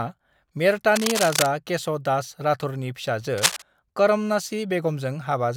मेड़तानि राजा केश' दास राठौरनि फिसाजो करमनासी बेगमजों हाबा